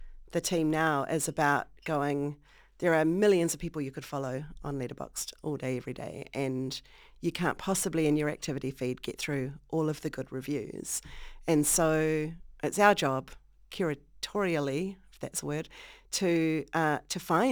the team now is about going. There are millions of people you could follow on Letterboxd all day, every day, and you can't possibly in your activity feed get through all of the good reviews. And so it's our job curatorially that's a word, to uh, to find